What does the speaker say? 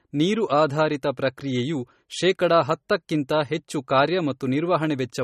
ನೀರು ಆಧಾರಿತ ಪ್ರಕ್ರಿಯೆಯು ಶೇಕಡ ಹತ್ತಕ್ಕಿಂತ ಹೆಚ್ಚು ಕಾರ್ಯ ಮತ್ತು ನಿರ್ವಹಣೆ